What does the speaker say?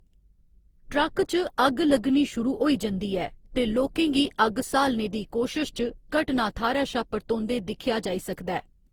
Truck च अग्ग लग्गनी शुरू होई जंदी ऐ ते लोकें गी अग्ग स्हालने दी कोशश च घटना थाह्‌रै शा परतोंदे दिक्खेआ जाई सकदा ऐ।